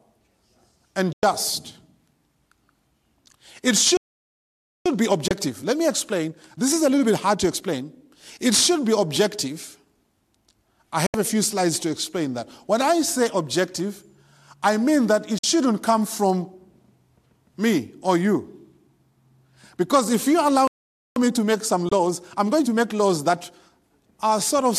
And just. It should be objective. Let me explain. This is a little bit hard to explain. It should be objective. I have a few slides to explain that. When I say objective, I mean that it shouldn't come from me or you. Because if you allow me to make some laws, I'm going to make laws that are sort of